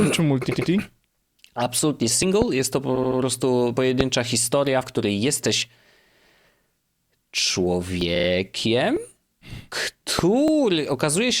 czy multi? absolutnie single. Jest to po prostu pojedyncza historia, w której jesteś człowiekiem, który okazuje się,